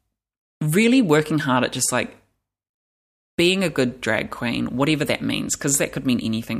really working hard at just like being a good drag queen, whatever that means, because that could mean anything